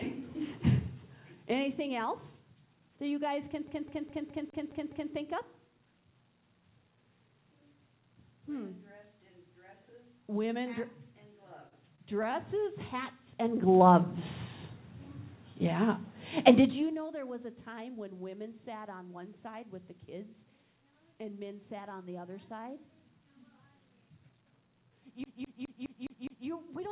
Anything else that you guys can think of? Hmm. Women hmm. dressed in dresses, Women hats, dr- and gloves. Dresses, hats, and gloves. Yeah. And did you know there was a time when women sat on one side with the kids and men sat on the other side? You, we don't